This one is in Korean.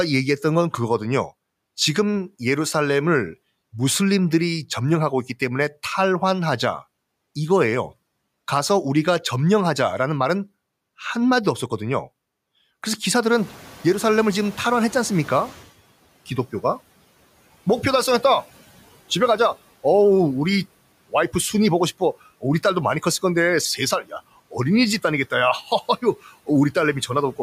얘기했던 건 그거거든요. 지금 예루살렘을 무슬림들이 점령하고 있기 때문에 탈환하자. 이거예요. 가서 우리가 점령하자라는 말은 한마디 없었거든요. 그래서 기사들은 예루살렘을 지금 탈환했지 않습니까? 기독교가? 목표 달성했다! 집에 가자! 어우, 우리 와이프 순이 보고 싶어. 어, 우리 딸도 많이 컸을 건데 세살야 어린이집 다니겠다 야. 허유 어, 우리 딸내미 전화도 없고